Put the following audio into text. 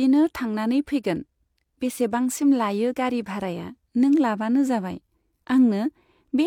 बिदिनो थांनानै फैगोन। बेसेबांसिम लायो गारि भाराया नों लाबानो जाबाय। आंनो बे